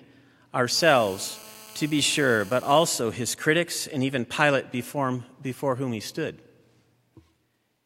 ourselves, to be sure, but also his critics and even Pilate before, before whom he stood.